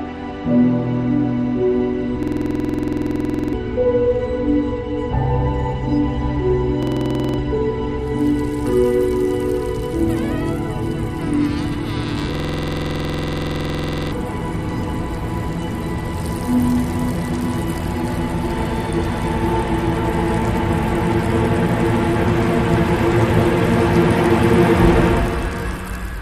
Thank you.